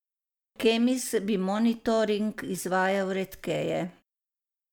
Kemis bi monitoring izvajal redkeje.